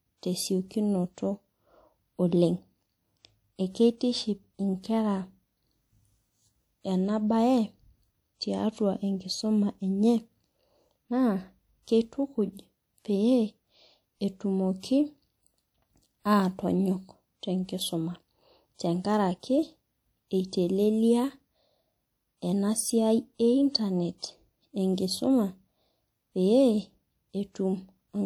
tesiokinoto oleng akeitiship nkera enabae tiatua enkisuma enye nakitukuj petumoki atonyok tenkisuma tenkaraki eitelelia enasia enkisuma pee etum